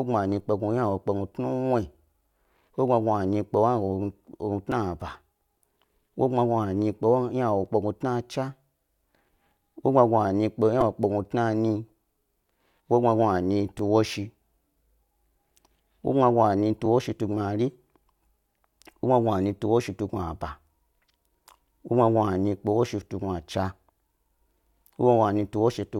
Wogbma nyi kpe gnuwo kpe bi gnu tnuwnuwyi, wogbma nyi kpe gnuwo gnawo kpe tna ba, wogbma nyi kpe gnuwo kpe tnachna, wogbma nyi kpe gnuwo kpe tnanyi, wogbma gnunyi tu woshi, wogbma gnunyi tu woshi tu gbmari, wogbma gnunyi tu woshi tu gnu aba, wogbma gnunyi tu woshi tu gnachna, wogbma gnunyi tu woshi tu